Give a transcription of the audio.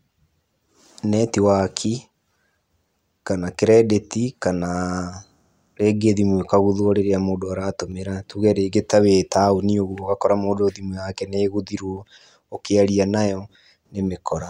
Netiwaki, kana credit kana rĩngĩ thimũ ĩkaguthwo rĩrĩa mũndu aratũmĩra tuge rĩngĩ ta wĩ taũni ũguo ũgakora mũndũ thimũ yake nĩ ĩguthirwo ũkĩaria nayo nĩ mĩkora.